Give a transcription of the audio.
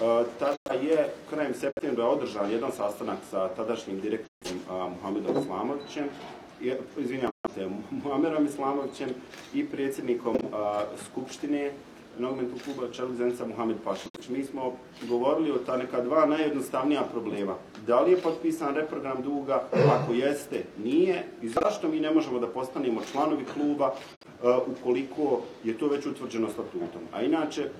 Tada je krajem septembra održan jedan sastanak sa tadašnjim direktorom Muhamedom Slamovićem izvinjavam se, Muamerom Islamovićem i predsjednikom Skupštine nogometnog kluba Čelog Zenica Muhamed Pašalić. Mi smo govorili o ta neka dva najjednostavnija problema. Da li je potpisan reprogram duga? Ako jeste, nije. I zašto mi ne možemo da postanemo članovi kluba ukoliko je to već utvrđeno statutom? A inače,